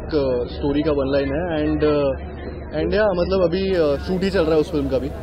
story का one line है and and या मतलब अभी शूट ही चल रहा है उस फिल्म का भी